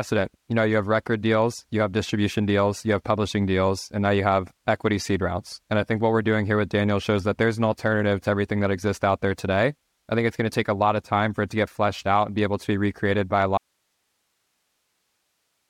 precedent. You know, you have record deals, you have distribution deals, you have publishing deals, and now you have equity seed rounds. And I think what we're doing here with Daniel shows that there's an alternative to everything that exists out there today. I think it's going to take a lot of time for it to get fleshed out and be able to be recreated by a lot